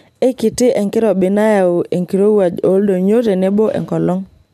Eikiti enkirobi nayau enkirowuaj ooldonyio tenebo enkolong.